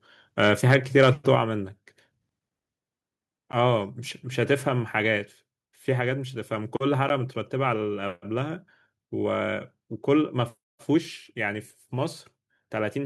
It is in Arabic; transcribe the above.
آه، في حاجات كتيرة هتقع منك اه مش مش هتفهم حاجات في حاجات مش هتفهم كل حلقة مترتبة على اللي قبلها و... وكل ما فيهوش يعني في مصر 30